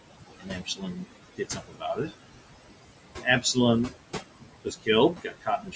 and Absalom did something about it. Absalom was killed, got caught in the